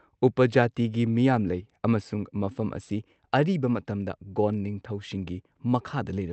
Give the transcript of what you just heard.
ꯎꯞꯄꯖꯥꯇꯤꯒꯤ ꯃꯤꯌꯥꯝ ꯂꯩ ꯑꯃꯁꯨꯡ ꯃꯐꯝ ꯑꯁꯤ ꯑꯔꯤꯕ ꯃꯇꯝꯗ ꯒꯣꯟꯗ ꯅꯤꯡꯊꯧꯁꯤꯡꯒꯤ ꯃꯈꯥꯗ